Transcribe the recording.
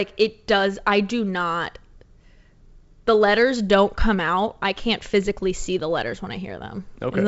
it does. I do not. The letters don't come out. I can't physically see the letters when I hear them. Okay. Isn't